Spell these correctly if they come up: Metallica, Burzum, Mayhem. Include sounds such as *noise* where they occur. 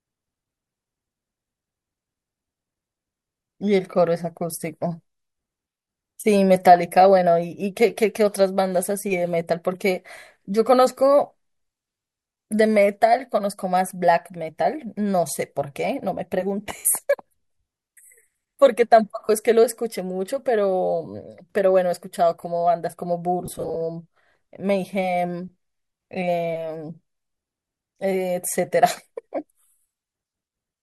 Y el coro es acústico. Sí, Metallica, bueno, ¿y, y qué, qué, qué otras bandas así de metal? Porque yo conozco. De metal conozco más black metal, no sé por qué, no me preguntes, *laughs* porque tampoco es que lo escuche mucho, pero, pero bueno, he escuchado como bandas como Burzum, Mayhem, em, etcétera. *laughs*